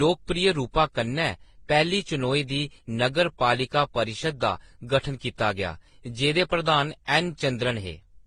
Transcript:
लोकप्रिय रूपा कन्नै पैह्‌ली चनोई दी नगरपालिका परिशद् दा गठन कीता गेआ, जेह्‌दे प्रधान एन. चंद्रन हे।